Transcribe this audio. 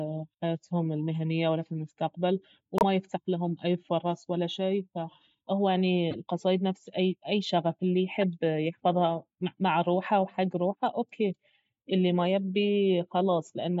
في حياتهم المهنية ولا في المستقبل وما يفتح لهم أي فرص ولا شيء فهو يعني القصايد نفس أي- أي شغف الي يحب يحفظها مع روحه وحق روحه اوكي الي ما يبي خلاص لانه